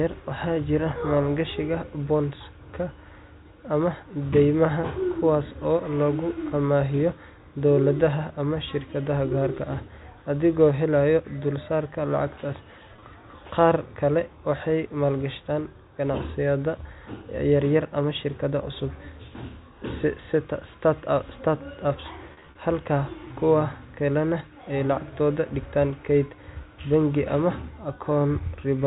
dheer, waxaa jira maalgashiga bonds-ka ama daymaha, kuwaas oo lagu amaahiyo dowladda ama shirkado gaar ah, adigoo helaya dulsaarka lacagtaas. Qaar kale waxay maalgashadaan ganacsiyo yaryar ama shirkado cusub startups, halka kuwa kalena ay lacagtooda dhigtaan keyd bangi ama akoono